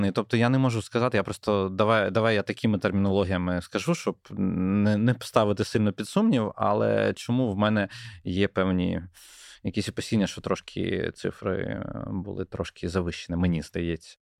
тобто я не можу сказати, я просто давай давай я такими термінологіями скажу, щоб не, не ставити сильно під сумнів, але чому в мене є певні якісь опасіння, що трошки цифри е, були трошки завищені, мені здається.